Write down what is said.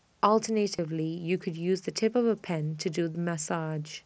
alternatively you can use the tip of A pen to do the massage